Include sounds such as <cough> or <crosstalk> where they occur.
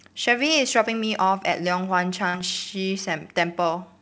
Shelvie is dropping me off at Leong Hwa Chan Si <unintelligible> Temple